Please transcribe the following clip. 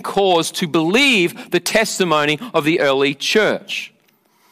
cause to believe the testimony of the early church.